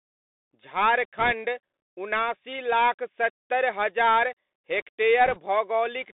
झारखण्ड उनासी लाख सत्तरि हजार हेक्टेयर भौगोलिक